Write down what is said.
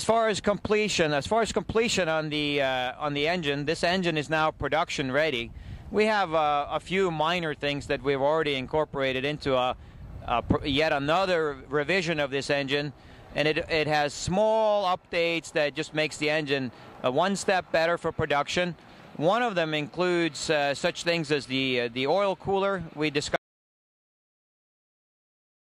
far as completion, as far as completion on the uh, on the engine, this engine is now production ready. We have uh, a few minor things that we've already incorporated into a, a yet another revision of this engine, and it it has small updates that just makes the engine uh, one step better for production. One of them includes uh, such things as the uh, the oil cooler. We discovered